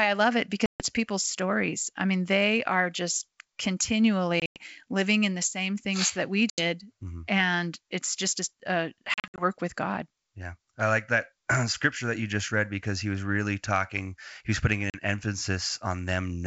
I love it because it's people's stories. I mean, they are just continually living in the same things that we did. Mm-hmm. And it's just uh, how they work with God. Yeah. I like that scripture that you just read because he was really talking he was putting an emphasis on them